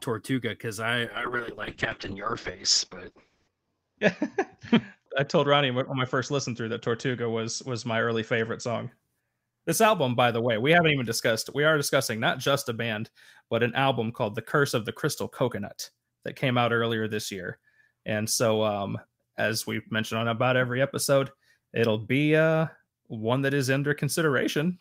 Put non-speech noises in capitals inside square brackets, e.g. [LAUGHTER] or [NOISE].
Tortuga because I I really like Captain Yarrface, but yeah. [LAUGHS] I told Ronnie on my first listen through that Tortuga was was my early favorite song. This album, by the way, we haven't even discussed. We are discussing not just a band, but an album called The Curse of the Crystal Coconut that came out earlier this year. And so, um, as we've mentioned on about every episode, it'll be uh, one that is under consideration